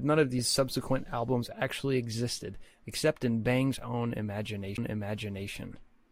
none of these subsequent albums actually existed except in Bangs' own imagination.